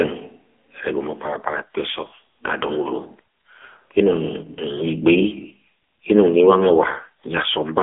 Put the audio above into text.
bẹng mẹ ẹrẹ g̣̣ọmọ gbahagbaha ẹkpi ọsọm ga dọng urom yẹ nung igbeyẹ nung nyi ulanẹ ula-a- nyi asọni